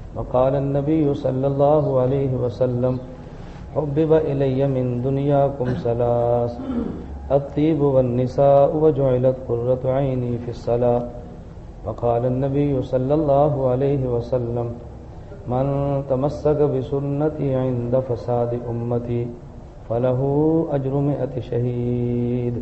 وقال النبي صلى الله عليه وسلم حبب إلي من دنياكم سلاس الطيب والنساء وجعلت قرة عيني في الصلاة وقال النبي صلى الله عليه وسلم من تمسک بسنتی عند فساد امتی فلہو اجر مئت شہید